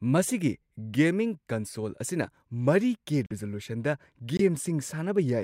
ꯃꯁꯤꯒꯤ gaming console ꯑꯁꯤꯅ ꯴ꯀꯦ ꯔꯤꯖꯣꯂꯨꯁꯟꯗ ꯒꯦꯝꯁꯤꯡ ꯁꯥꯟꯅꯕ ꯌꯥꯏ